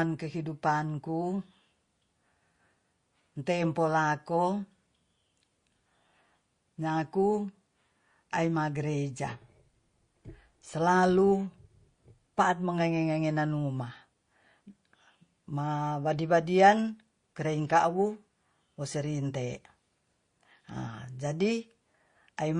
kehidupanku tempo lako nyaku aima gereja selalu pa'at mongengenanuma mawadi-wadian kerengkawu woserinte a jadi